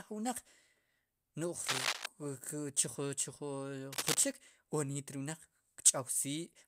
laj wnaq no'j nor chu jun chik woniit re wnaq ktch'ow sii'